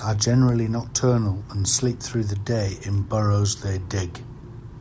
are generally nocturnal and sleep through the day in burrows they dig.